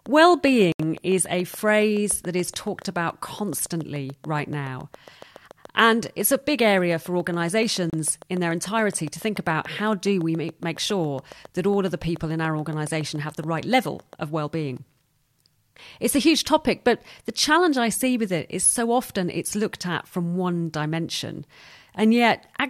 Well-being is a phrase that is talked about constantly right now. And it's a big area for organisations in their entirety to think about how do we make sure that all of the people in our organisation have the right level of well-being. It's a huge topic, but the challenge I see with it is so often it's looked at from one dimension. And yet,